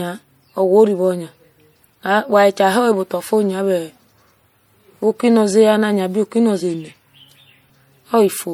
owareven we hiahoavotafio eykinizehenni ukina zero ofuo